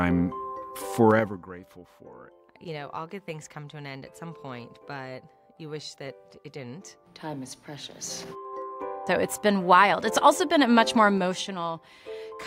I'm forever grateful for. You know, all good things come to an end at some point, but you wish that it didn't. Time is precious. So it's been wild. It's also been a much more emotional